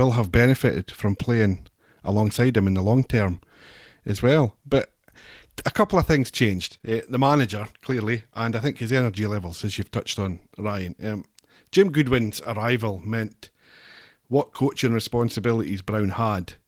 have benefited from playing alongside him in the long term as well. But a couple of things changed. Uh, the manager, clearly, and I think his energy levels, as you've touched on, Ryan. Um, Jim Goodwin's arrival meant what coaching responsibilities Brown had